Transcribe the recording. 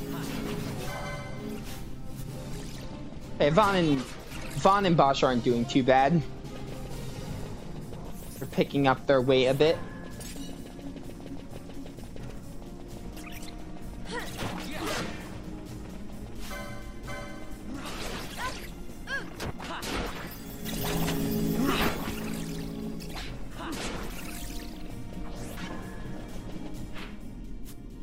Hey, Vaan and Vaan and Basch aren't doing too bad picking up their weight a bit.